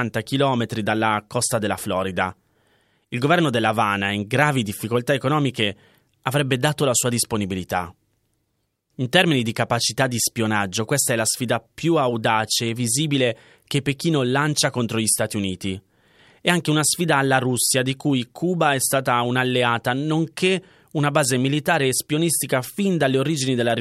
km dalla costa della Florida. Il governo dell'Havana, in gravi difficoltà economiche, avrebbe dato la sua disponibilità. In termini di capacità di spionaggio, questa è la sfida più audace e visibile che Pechino lancia contro gli Stati Uniti. È anche una sfida alla Russia, di cui Cuba è stata un'alleata, nonché una base militare e spionistica fin dalle origini della